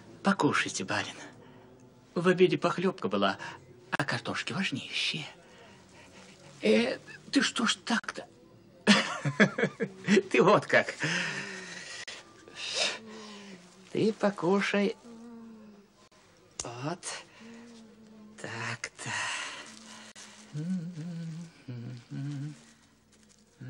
покушайте, барин. В обеде похлебка была, а картошки важнейшие. Э, ты что ж так-то? Ты вот как. Ты покушай. Вот. Так-то.